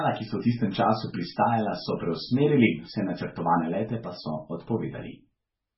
ki so v tistem času pristajala, so preusmerili, vse načrtovane lete pa so odpovedali.